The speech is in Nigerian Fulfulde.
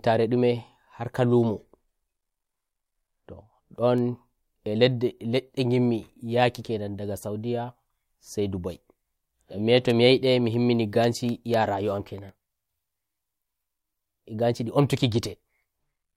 ndumeharka lumotoh ndone leddi ledde ngimmi yaki kenan daga saudiyasai Dubaimi nyi a tomi nyahi ndemi himmoni ngashiiya rayuwa am kenannganshi ndi ontuki ngitee